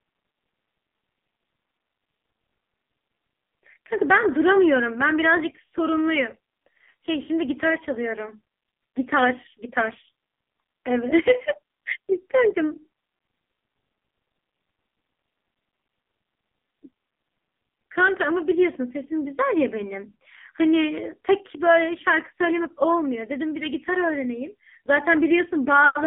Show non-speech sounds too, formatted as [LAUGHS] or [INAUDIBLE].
Kanka ben duramıyorum. Ben birazcık sorunluyum. Şey şimdi gitar çalıyorum. Gitar, gitar. Evet. [LAUGHS] Kanka, kanka ama biliyorsun sesim güzel ya benim. Hani tek böyle şarkı söylemek olmuyor. Dedim bir de gitar öğreneyim. Zaten biliyorsun bağlama